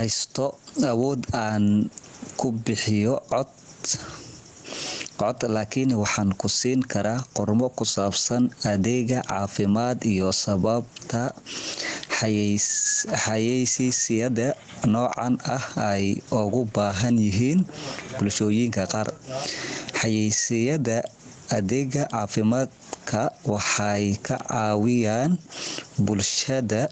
heysto awood aan ku bixiyo cod, lakin waxaan kusini karaa qormo ku saabsan adeega cafimaad iyo sababta xayaysiinta nooca ugu baahan yihiin bulshooyinka qaar. Xayaysiinta adeega cafimaad waxay ka